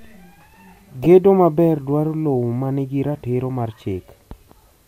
Gedo maber dwaro lowo ma nigi ratiro mar chik.